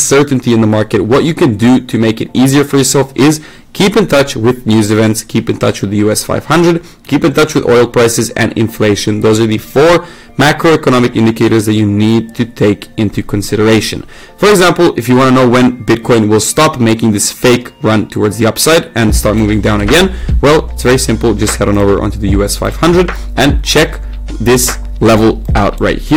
uncertainty in the market. What you can do to make it easier for yourself is keep in touch with news events, keep in touch with the US 500, keep in touch with oil prices and inflation. Those are the four macroeconomic indicators that you need to take into consideration. For example, if you want to know when Bitcoin will stop making this fake run towards the upside and start moving down again, well, it's very simple. Just head on over onto the US 500 and check this level out right here.